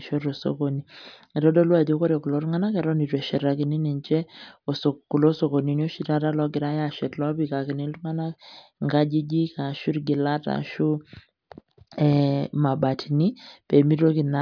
tosokoni. Itodolu ajo ore kulo tung'anak, eton itu eshetakini ninche kulo sokonini oshi taata ogirai ashet, opikakini iltung'anak inkajijik, ashu irgilat, ashu mabatini, pemitoki naa